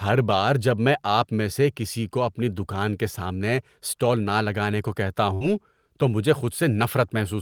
ہر بار جب میں آپ میں سے کسی کو اپنی دکان کے سامنے اسٹال نہ لگانے کو کہتا ہوں تو مجھے خود سے نفرت محسوس